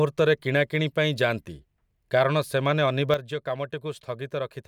ମୁହୂର୍ତ୍ତରେ କିଣାକିଣି ପାଇଁ ଯାଆନ୍ତି, କାରଣ ସେମାନେ ଅନିବାର୍ଯ୍ୟ କାମଟିକୁ ସ୍ଥଗିତ ରଖିଥାନ୍ତି